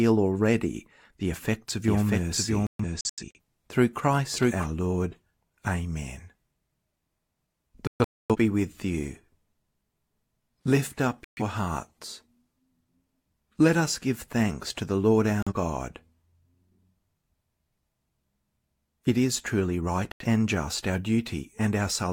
already the effects of your mercy. Through Christ our Lord. Amen. The Lord be with you. Lift up your hearts. Let us give thanks to the Lord our God. It is truly right and just, our duty and our